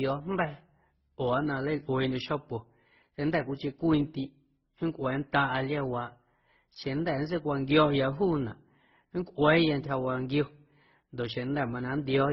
nntio̱o̱ jnda̱a̱ oo aa na nlalꞌueeꞌndyo̱ xapo xeⁿjnda̱ cwiicheⁿ cwii ndiiꞌ nncꞌua̱a̱ndaꞌa liaawaaꞌ xeⁿjnda̱ nntseicwanquio̱ya juunaꞌ nncꞌua̱a̱ya ntyja waanquio ndoꞌ xeⁿjnda̱ mana nntio̱o̱ya